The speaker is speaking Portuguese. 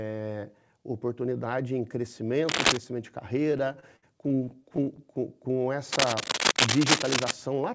é, oportunidade em crescimento, crescimento de carreira, com, com, com, com essa digitalização lá